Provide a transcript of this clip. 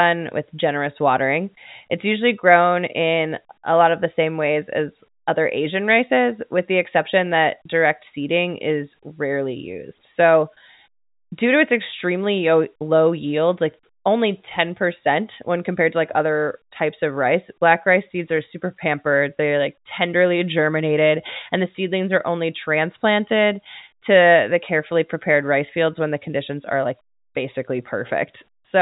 sun with generous watering. It's usually grown in a lot of the same ways as other Asian rices, with the exception that direct seeding is rarely used. So, due to its extremely yo- low yield, like only 10% when compared to like other types of rice. Black rice seeds are super pampered. They're like tenderly germinated and the seedlings are only transplanted to the carefully prepared rice fields when the conditions are like basically perfect.